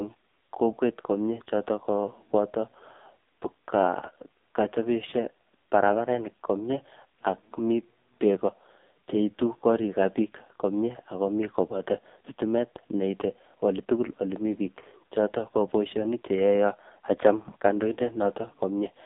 kokwet komyee. Chotok ko boto kachopishet barabarenik komyee, ak mii beek ko cheitu korik ak biik komyee, ako mii koboto stimet neite ole tugul ole mii biik. Chotok ko boisonik che yae acham kandoindet notok komyee.